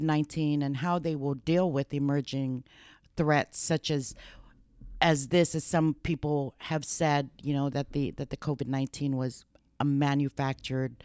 nineteen and how they will deal with emerging threats such as as this as some people have said, you know that the that the COVID nineteen was a manufactured